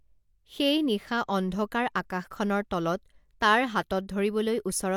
সেই নিশা অন্ধকাৰ আকাশখনৰ তলত তাৰ হাতত ধৰিবলৈ ওচৰত